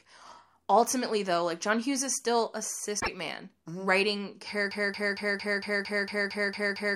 ultimately though like john hughes is still a cis straight man mm-hmm. writing characters